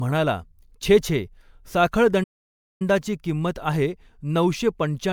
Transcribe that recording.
म्हणाला, छे छे साखळदंडाची किंमत आहे नऊशे पंच्चाण्णव